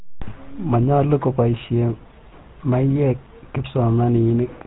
Manyalu kopoisye maiwek kipsomaninik.